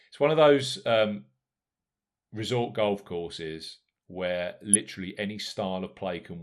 It's one of those um, resort golf courses where literally any style of play can